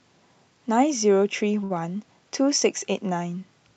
nine zero three one two six eight nine